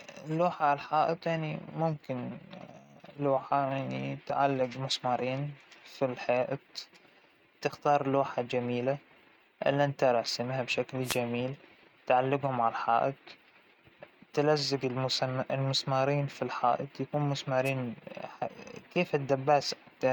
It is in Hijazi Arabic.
المسمار والمطرقة ون -وندقه بالجدار، نترك منه شوية طول بارز مو كثير، شوى قد ال القدر ال- ال- اللى يعلقوا عليه ال- اللوحة، بس نتأكد من ثباته بنجيب اللوحة، ونضعها عليه، نظبط الزوايا